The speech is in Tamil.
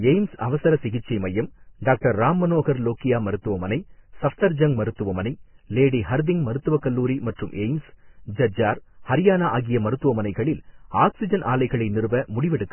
எய்ம்ஸ் அவசர சிகிச்சை மையம், டாக்டர் ராம் மனோகர் லோகியா மருத்துவமனை, சஃப்தர்ஜங்க் மருத்துவமனை, லேடி ஹர்திங் மருத்துவ கல்லூரி மற்றும் எய்ம்ஸ், ஜஜ்ஜார், ஹரியானா ஆகிய மருத்துவமனைகளில் ஆக்சிஜன் ஆலைகளை நிறுவ